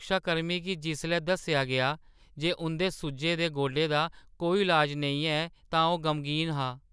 सुरक्षाकर्मी गी जिसलै दस्सेआ गेआ जे उंʼदे सुज्जे दे गोडे दा कोई इलाज नेईं ऐ तां ओह् गमगीन हा।